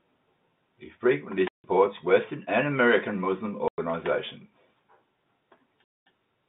He frequently supports Western and American Muslim organizations.